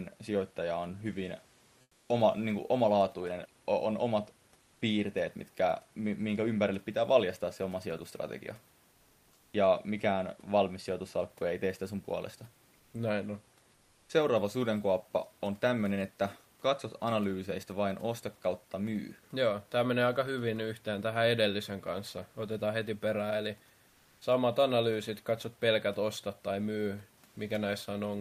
sijoittaja on hyvin oma, niin kuin omalaatuinen, on omat piirteet, mitkä, minkä ympärille pitää valjastaa se oma sijoitustrategia. Ja mikään valmis sijoitussalkku ei tee sitä sun puolesta. Näin on. Seuraava sudenkuoppa on tämmöinen, että katsot analyyseistä vain osta kautta myy. Joo, tämä menee aika hyvin yhteen tähän edellisen kanssa. Otetaan heti perään, eli samat analyysit, katsot pelkät osta tai myy, mikä näissä on